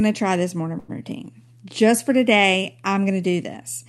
to try this morning routine. Just for today, I'm going to do this.